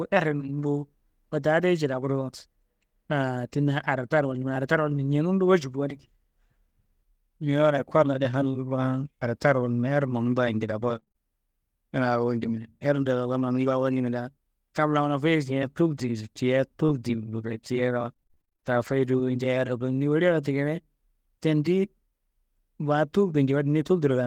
erre nonum bo. Wote adi cidaku do «hesitation» timia aretarro wallimi, aretarro wallimi ñenun do walji bo di. Yowo ekol adi, halngu kuna aretarro wallimia er nonum bayi njidako. Kam la kunaa foyor ciya tultikiso nji tafoyi dowo nja erra koyi tendi wa tultiyi nju, wote niyi tulturo